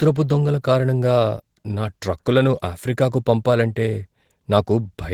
దొంగల కారణంగా నా ట్రక్కులను ఆఫ్రికాకు పంపాలంటే నాకు